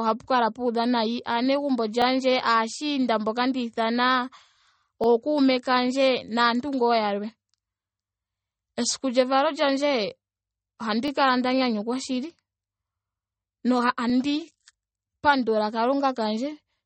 ohapu kala puudha nayi. aanegumbo lyandje. aashiinda mboka nda ithana. ookume kandje. naantu ngaa yalwe. esiku lyevalo lyandje ohandi kala nda nyanyukwa shili nohandi pandula kalunga kandje